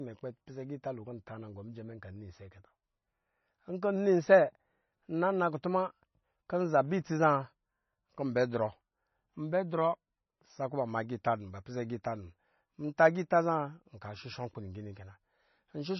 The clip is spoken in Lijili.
inuz kpɛ pisɛ agita lo kɔ ntan na ngɔ mijɛ mɛ nna isɛ kɛ na, nkɔ nna isɛ nna na ku tuma kɔ nza bɛ itsi zaa kɔ nbɛ drɔ nbɛ drɔ sakɔ ba ma agita dɔ ba pisɛ agita dɔ nta agita za nka shushɔ kɛna nshushɔ